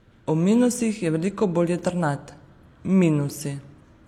O minusih je veliko bolj jedrnat: "Minusi?